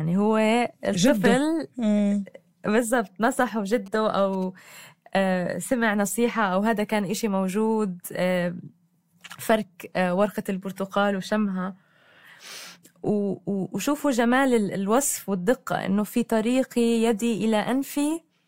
يعني هو الطفل بالضبط نصحه جده أو آه، سمع نصيحة أو هذا كان إشي موجود فرك ورقة البرتقال وشمها وشوفوا جمال الوصف والدقة إنه في طريقي يدي إلى أنفي